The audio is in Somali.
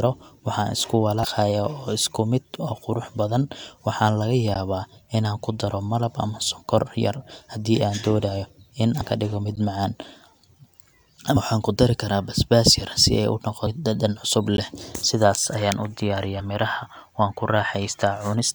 waxaan isku walaaqaa si isku mid ah oo qurux badan. Waxaa laga yaabaa inaan ku daro malab ama sonkor yar haddii aan doonayo in ka dhigo mid macaan, ama waxaan ku dari karaa basbaas yar si ay u noqoto mid dhadhan cusub leh. Sidaas ayaan u diyaariyaa miraha, waxaana ku raaxaystaa cunista